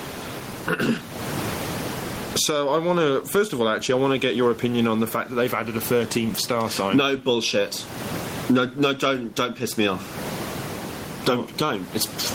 So I want to first of all, actually, I want to get your opinion on the fact that they've added a thirteenth star sign. No bullshit. No, no, don't don't piss me off. Don't What? don't. It's